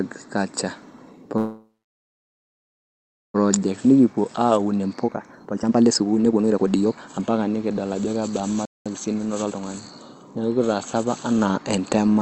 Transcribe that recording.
agriculture project nikipuo aaun mpuka tolchamba le sukuul neponunui airecord iyiook pee eyiolouni marks naanoto oltung'ani tesukul neeku kitaasa apa enaa entemata